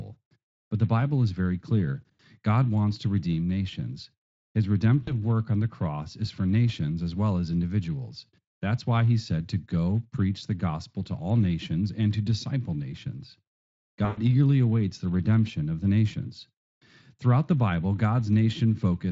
But the Bible is very clear God wants to redeem nations. His redemptive work on the cross is for nations as well as individuals. That's why he said to go preach the gospel to all nations and to disciple nations. God eagerly awaits the redemption of the nations. Throughout the Bible, God's nation focus